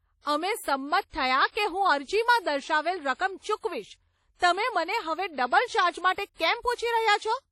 અમે સંમત થયા કે હું અરજીમાં દર્શાવેલ રકમ ચૂકવીશ. તમે મને હવે ડબલ ચાર્જ માટે કેમ પૂછી રહ્યા છો?